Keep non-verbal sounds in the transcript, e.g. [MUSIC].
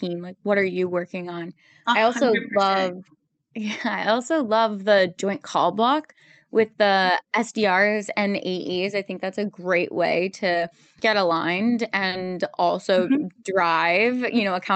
team. Like, what are you working on? 100%. I also love, [LAUGHS] yeah, I also love the joint call block with the mm-hmm. SDRs and AEs. I think that's a great way to get aligned and also mm-hmm. drive, you know,